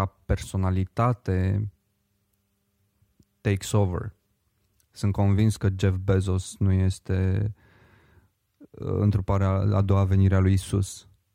personalitate takes over. Sunt convins că Jeff Bezos nu este uh, pare a doua venire a lui Isus.